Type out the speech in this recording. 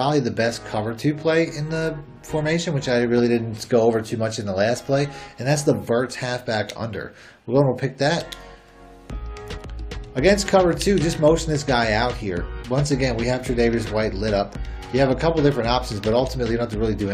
probably the best cover two play in the formation, which I really didn't go over too much in the last play. And that's the Verts halfback under. We're going to pick that. Against cover two, just motion this guy out here. Once again, we have Tre'Davious White lit up. You have a couple different options, but ultimately you don't have to really do